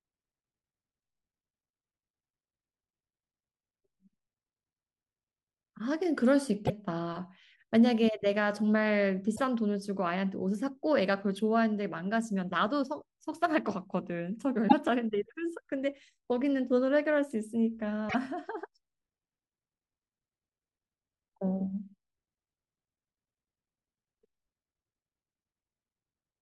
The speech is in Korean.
하긴 그럴 수 있겠다. 만약에 내가 정말 비싼 돈을 주고 아이한테 옷을 샀고 애가 그걸 좋아하는데 망가지면 나도 속, 속상할 것 같거든. 저게 얼마짜린데 이러면서. 근데 거기는 돈으로 해결할 수 있으니까. 어.